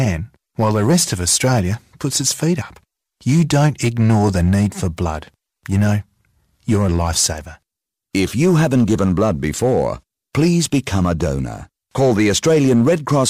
can, while the rest of Australia puts its feet up. You don't ignore the need for blood. You know, you're a lifesaver. If you haven't given blood before, please become a donor. Call the Australian Red Cross